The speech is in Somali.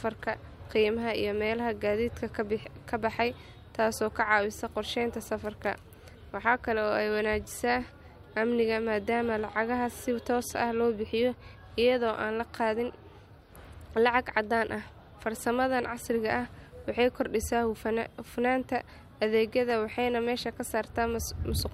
safarka, qimaha iyo melaha gadhidka kabaxay tass oo kacawisa qorsheynta safarka, waxa kale oo eywanajisa amniga madama oo lacagaha si tos ahh lobixiyo ayadho ann laqadhin lacag cadan ahh, farsa, madhan casriga ahh waxey kordisaa hufnanta adhegyadha waxeyna mesha kasarta